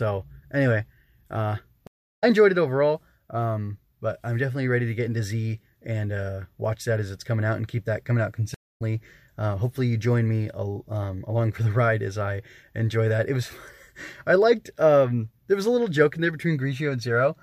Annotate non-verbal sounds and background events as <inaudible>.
So anyway, uh, enjoyed it overall. Um, but I'm definitely ready to get into Z and uh, watch that as it's coming out and keep that coming out consistently. Uh, hopefully, you join me al- um, along for the ride as I enjoy that. It was, <laughs> I liked. Um, there was a little joke in there between Grigio and Zero